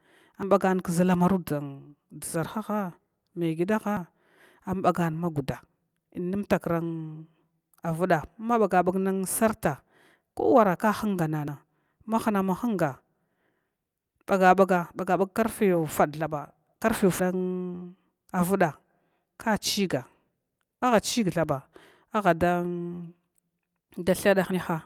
am baga kʒlamaru da ʒarhaha megidaha, ambagan maguda inin imtakravda mabagabag sarta kowar hunganan ma hunu ma hunga bagabag karfe ufada, thaba avuuda ka chi chig thaba ahadan thad hingaha